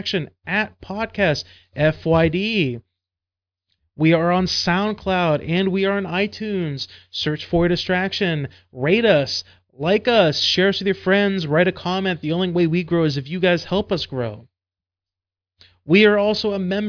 at podcast FYD. We are on SoundCloud and we are on iTunes. Search for distraction, rate us, like us, share us with your friends, write a comment. The only way we grow is if you guys help us grow. We are also a member